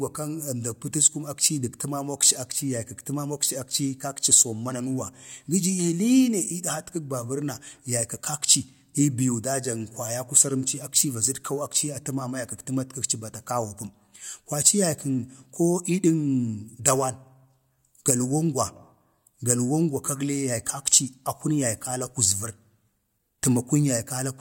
əmdak pətəskum, akci yi dək təmamokci yaykak təmamokci səmma nanuuwa. gə jə ii liine ii ədhak babər na yakak kakci ii biu dajan kwaya kusar akci yi va zədkau a təma amma yaykak təmatkəkci bata kawa pəm. kwaci yaykən koo iidən dawan, galwoon gwa galwoongwa kag le yaykakci akun yaykala kuzvər, təmakun yaykala